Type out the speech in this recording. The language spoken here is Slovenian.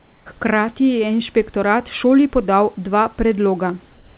Hkrati je inšpektorat šoli podal dva predloga.